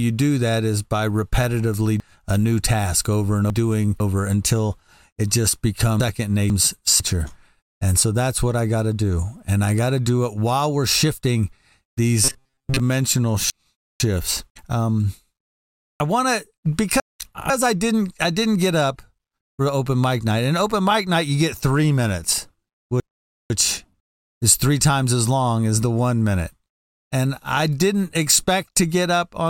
you do that is by repetitively doing a new task over and over until it just becomes second nature. And so that's what I got to do. And I got to do it while we're shifting these dimensional shifts. Um, I want to because I didn't I didn't get up for open mic night. And open mic night you get 3 minutes, which is 3 times as long as the 1 minute. And I didn't expect to get up on